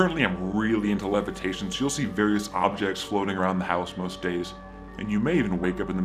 currently I'm really into levitation, so you'll see various objects floating around the house most days, and you may even wake up in the